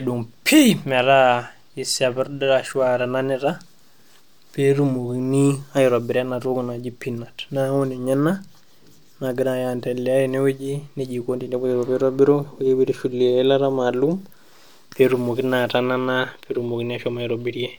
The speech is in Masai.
aidong pii metaa kisiapirda ashua etenanita petumokini aitobira enatoki naji peanut naaku ninye ena nagira aendelea tenewoji nejia eikoni tenepuoi apuo aitobiru epuoi apuo aitushulie eilata maalum petumoki naa atanana petumokini ashom aitobirie